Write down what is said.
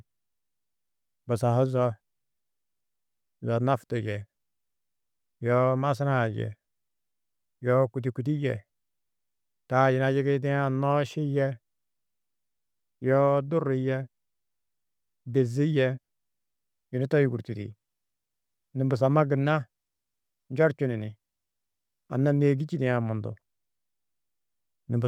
busahu zo nafuto yê yoo masunaa yê yoo kûdikudi yê ta yina yigiindiã: nooši yê yoo durri yê bizi yê yunu to yûgurtudi, nû busamma gunna njorčunu ni, anna nû êgi čitiã mundu, nû